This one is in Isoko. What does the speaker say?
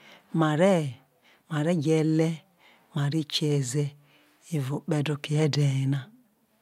Ma re je̱ le ma re jie ze evao okpe̱do ke e̱de̱ o̱yena